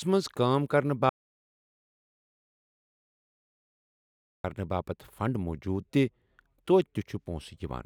منٛز کٲم کرنہٕ باپتھ کرنہٕ باپتھ فنڈ موٗجوٗد تہِ توٚتہِ تہِ چھِ پۄنٛسہٕ یِوان۔